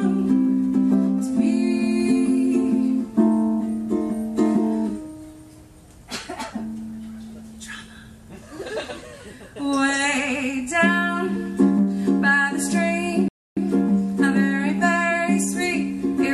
way down.